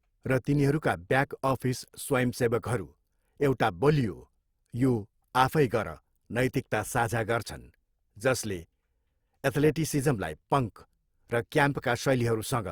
र तिनीहरूका back office स्वयंसेवकहरू एउटा बलियो ''यो आफै गर'' नैतिकता साझा गर्छन्, जसले एथलेटिसिज्मलाई पङ्क र क्याम्पका शैलीहरूसँग